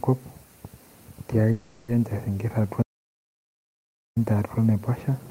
enkoo